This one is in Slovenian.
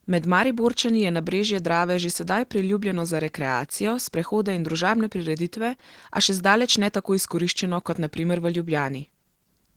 Med Mariborčani je nabrežje Drave že sedaj priljubljeno za rekreacijo, sprehode in družabne prireditve, a še zdaleč ne tako izkoriščeno kot na primer v Ljubljani.